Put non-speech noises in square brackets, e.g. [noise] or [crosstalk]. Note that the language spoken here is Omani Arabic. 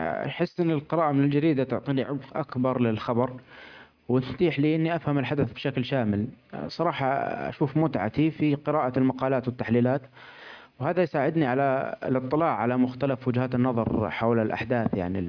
[hesitation] احس ان القراءه من الجريده تعطيني عمق اكبر للخبر وتتيح لي اني افهم الحدث بشكل شامل صراحه ا-اشوف متعتي في قراءه المقالات والتحليلات وهذا يساعدني علي [hesitation] الاطلاع علي مختلف وجهات النظر حول الاحداث يعني